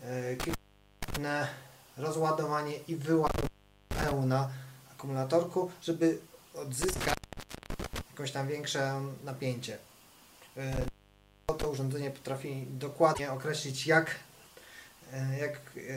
e, kilkukrotne rozładowanie i wyładowanie pełna akumulatorku, żeby odzyskać jakąś tam większe napięcie. urządzenie potrafi dokładnie określić, jak, y, jak,